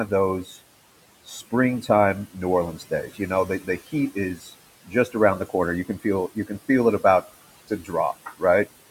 of those springtime New Orleans days. You know, the, the heat is just around the corner. You can feel you can feel it about to drop, right?